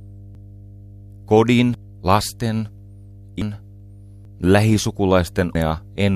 Kodin, lasten, isän Lähisukulaisten onnea